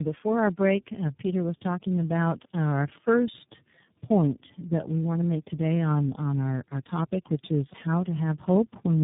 before our break, uh, Peter was talking about uh, our first point that we want to make today on, on our, our topic, which is how to have hope when